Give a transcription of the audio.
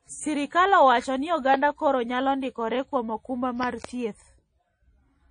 Sirkal owacho ni oganda koro nyalo ndikore kuom okumba mar thieth